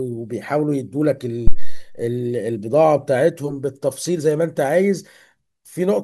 وبيحاولوا يدولك ال- ال- البضاعة بتاعتهم بالتفصيل زي ما أنت عايز في نقطة